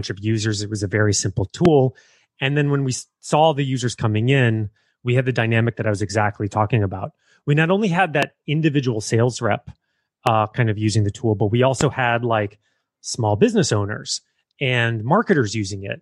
of users. It was a very simple tool. And then when we saw the users coming in, we had the dynamic that I was exactly talking about. We not only had that individual sales rep uh, kind of using the tool, but we also had like small business owners and marketers using it